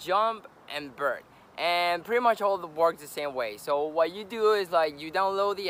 jump and bird and pretty much all the works the same way so what you do is like you download the